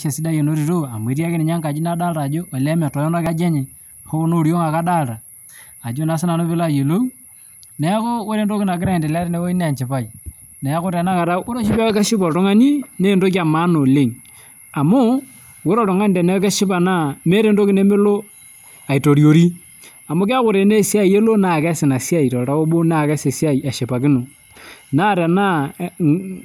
sidai inotito etii akeenye enkaji naijo metoronok oleng hoo noo oriong adolta neaku ore entoki nagira aendelea tene na echipae neaku ore peaku keshipa oltungani naa entomi etipat oleng naa meeta entoki namelo aitoriori ame keaku tanaa esiaia na kelo aas inasia toltau obo naa keas esiaia eshipakino,